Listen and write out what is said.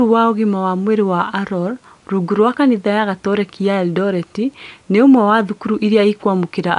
wa ũgima wa mwĩrĩ wa Arror, rungu rwa kanitha ya Gatoreki ya Erindoreti, nĩ ũmwe wa thukuru iria iramũkĩra